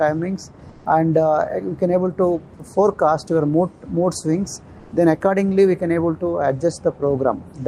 timings and uh, you can able to forecast your mood, mood swings. Then accordingly, we can able to adjust the program,